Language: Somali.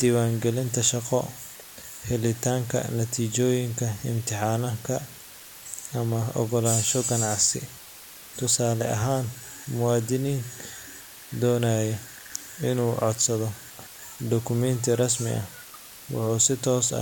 isdiiwaangelinta shaqo, helitaanka natiijooyinka imtixaanka, ama oggolaanshaha ganacsi. Tusaale ahaan, muwaadin doonaya inuu codsado dukumeenti rasmi ah, wuxuu si toos